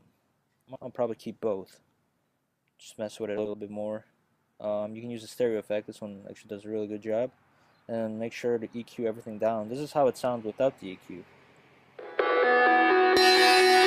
I'm going to probably keep both. Just mess with it a little bit more. Um, you can use the stereo effect. This one actually does a really good job. And make sure to EQ everything down. This is how it sounds without the EQ.